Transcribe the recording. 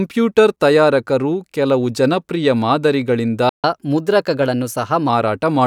computer ತಯಾರಕರು ಕೆಲವು ಜನಪ್ರಿಯ ಮಾದರಿಗಳಿಂದ ಮುದ್ರಕಗಳನ್ನು ಸಹ ಮಾರಾಟ